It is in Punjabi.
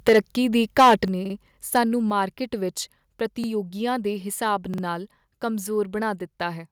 ਤਰੱਕੀ ਦੀ ਘਾਟ ਨੇ ਸਾਨੂੰ ਮਾਰਕੀਟ ਵਿੱਚ ਪ੍ਰਤੀਯੋਗੀਆਂ ਦੇ ਹਿਸਾਬ ਨਾਲ ਕਮਜ਼ੋਰ ਬਣਾ ਦਿੱਤਾ ਹੈ।